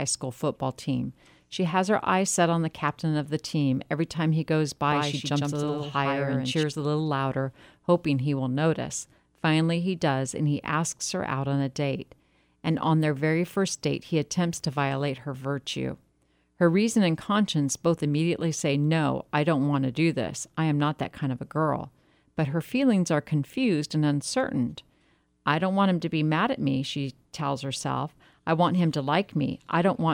school football team. She has her eyes set on the captain of the team. Every time he goes by, she jumps a little higher and cheers a little louder, hoping he will notice. Finally, he does, and he asks her out on a date. And on their very first date, he attempts to violate her virtue. Her reason and conscience both immediately say, No, I don't want to do this. I am not that kind of a girl. But her feelings are confused and uncertain. I don't want him to be mad at me, she tells herself. I want him to like me. I don't